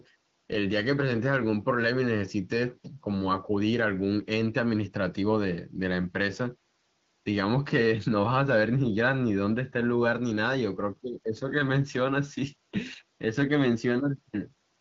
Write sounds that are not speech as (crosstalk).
el día que presentes algún problema y necesites como acudir a algún ente administrativo de, de la empresa, digamos que (laughs) no vas a saber ni ya ni dónde está el lugar ni nada, y yo creo que eso que mencionas, sí, eso que mencionas